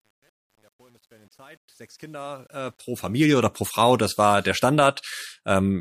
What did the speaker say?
Trend in der vorindustriellen Zeit. Sechs Kinder äh, pro Familie oder pro Frau, das war der Standard. Ähm,